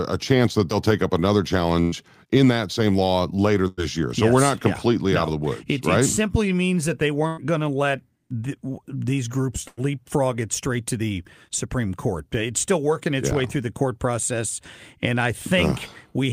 a, chance that they'll take up another challenge in that same law later this year. So yes, we're not completely yeah, no. out of the woods. It, right? it simply means that they weren't going to let these groups leapfrog it straight to the Supreme Court. It's still working its yeah. way through the court process, and I think Ugh. we